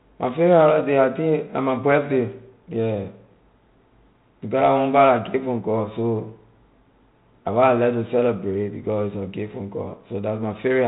My favorite holiday I think la my birthday yeah because la one pah la gift from god so la why I like to celebrate a because is a gift from god so that’s my favorite